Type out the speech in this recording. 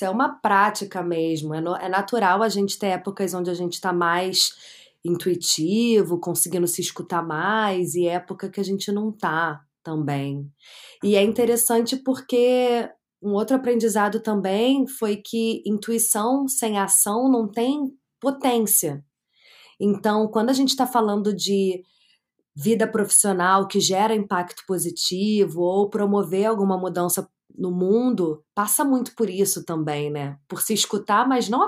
É uma prática mesmo. É, no, é natural a gente ter épocas onde a gente está mais intuitivo, conseguindo se escutar mais, e época que a gente não tá também. E é interessante porque um outro aprendizado também foi que intuição sem ação não tem potência. Então, quando a gente está falando de vida profissional que gera impacto positivo ou promover alguma mudança no mundo passa muito por isso também, né? Por se escutar, mas não